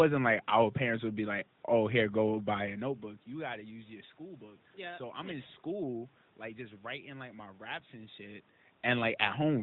wasn't like our parents would be like, oh, here, go buy a notebook. You got to use your school book. Yeah. So I'm in school, like, just writing like my raps and shit, and like at home